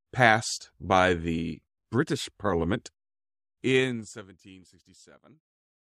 passed by the British Parliament in 1767.